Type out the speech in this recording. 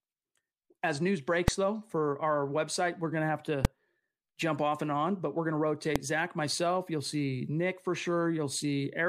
As news breaks, though, for our website, we're going to have to jump off and on, but we're going to rotate Zach, myself. You'll see Nick for sure. You'll see Eric